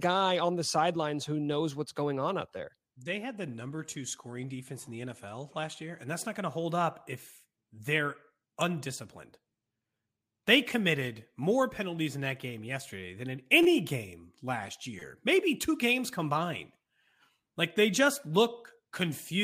guy on the sidelines who knows what's going on up there. They had the number two scoring defense in the NFL last year, and that's not going to hold up if they're undisciplined. They committed more penalties in that game yesterday than in any game last year, maybe two games combined. Like they just look